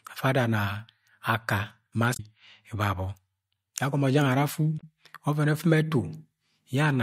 Afa ada na aka ma babọ. Agomo jẹ gangẹ ara afu, ọvẹn ẹfimi ẹtu yẹ ana